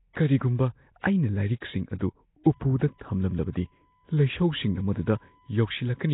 ꯀꯔꯤꯒꯨꯝꯕ ꯑꯩꯅ ꯂꯥꯏꯔꯤꯛꯁꯤꯡ ꯑꯗꯨ ꯎꯞꯄꯨꯗ ꯊꯝꯂꯝꯂꯕꯗꯤ, ꯂꯩꯁꯧꯁꯤꯡꯅ ꯃꯗꯨꯗ ꯌꯧꯁꯤꯜꯂꯛꯀꯅꯤ